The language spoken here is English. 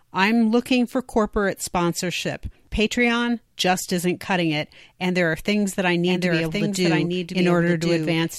I'm looking for corporate sponsorship. Patreon just isn't cutting it, and there are things that I need to be able to do in order to advance